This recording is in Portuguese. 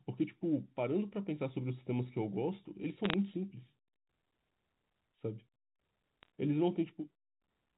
porque, tipo, parando pra pensar sobre os sistemas que eu gosto, eles são muito simples, sabe? Eles não têm, tipo.